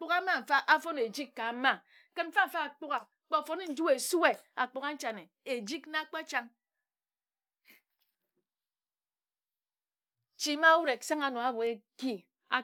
Akpugha mma nfa afone ejik ka mmbi kǝ nfa nfa akpugha kpe o fone nji e sue akpugha nchane ejik na kpo changhe A nne echi mma wut e sanghe ano e ki a